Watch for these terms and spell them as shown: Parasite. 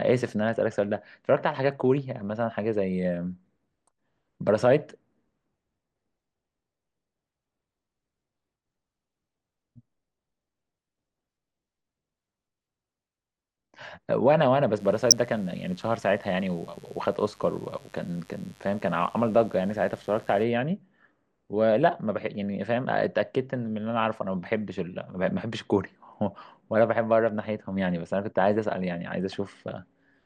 اسف ان انا اسالك السؤال ده اتفرجت على حاجات كوري يعني مثلا حاجه زي باراسايت وانا وانا بس باراسايت ده كان يعني اتشهر ساعتها يعني و- وخد اوسكار و- وكان كان فاهم كان ع- عمل ضجه يعني ساعتها اتفرجت عليه يعني ولا ما بحب يعني فاهم اتاكدت ان من اللي انا عارفه انا ما بحبش ال... ما بح- ما بحبش الكوري ولا بحب اقرب ناحيتهم يعني بس انا كنت عايز اسال يعني عايز اشوف آه،